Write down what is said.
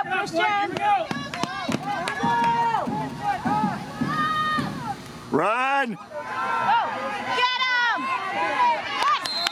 Christian. Run!